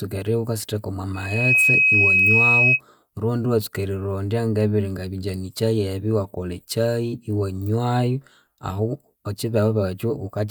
eribya wukasitheka omwamaghetse iwanywawu rundi iwatsuka erirondya ngebiringa bijanikyayi ebyu iwakolha ekyai iwanywayu ahu ekyibehubehu ekyu